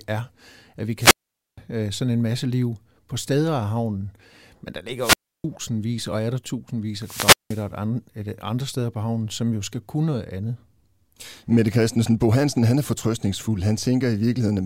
er, at vi øh, sådan en masse liv på steder af havnen. Men der ligger tusindvis og er der tusindvis kvadratmeter et andre steder på havnen, som jo skal kunne noget andet. Mette Christensen, Bo Hansen, han er fortrøstningsfuld. Han tænker i virkeligheden, at